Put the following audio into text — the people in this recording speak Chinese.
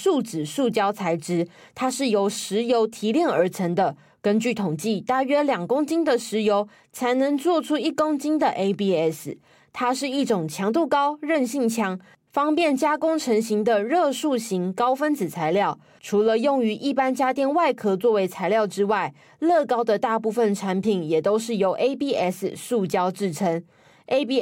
树脂塑胶材质，它是由石油提炼而成的。根据统计，大约两公斤的石油才能做出一公斤的 ABS。它是一种强度高、韧性强、方便加工成型的热塑型高分子材料。除了用于一般家电外壳作为材料之外，乐高的大部分产品也都是由 ABS 塑胶制成。ABS